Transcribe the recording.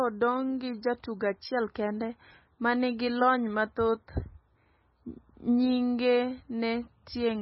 dong' gi jatugo achiel kende ,ma nigi lony mathoth, nying'e ne Tiengre.